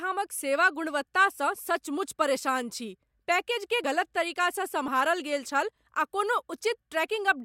एहिठामक सेवा गुणवत्तासँ सचमुच परेशान छी। पैकेजकेँ गलत तरीकासँ सम्हारल गेल छल आ कोनो उचित ट्रैकिंग